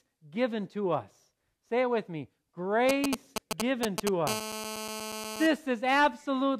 given to us. Say it with me grace given to us. This is absolutely